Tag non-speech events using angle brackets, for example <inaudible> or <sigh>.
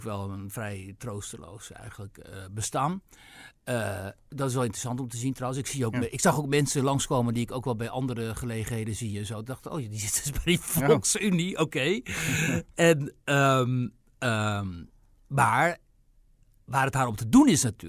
wel een vrij troosteloos eigenlijk bestaan. dat is wel interessant om te zien trouwens. Ik, zie ook, ik zag ook mensen langskomen die ik ook wel bij andere gelegenheden zie. En zo ik dacht, oh, die <laughs> zit dus bij die Volksunie, oké. <laughs> en, ehm, ehm, maar waar het haar om te doen is